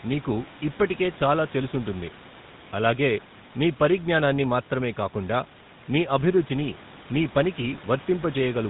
మీకు ఇప్పటికే చాలా తెలుసుంటుంది, అలాగే మీ పరిజ్ఞానాన్ని మాత్రమే కాకుండా మీ అభిరుచిని మీ పనికి వర్తింపజేయగలుగుతారు.